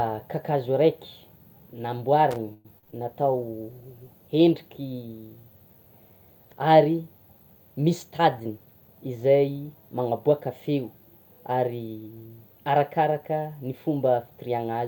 kakazo araiky nambarina namboarina natao hendriky ary misy tadiny izay manaboaka feo ary arakaraka ny fomba itiriana